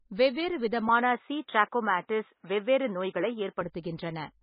வெவ்வேறு விதமான C. Trachomatis வெவ்வேறு நோய்களை ஏற்படுத்துகின்றன.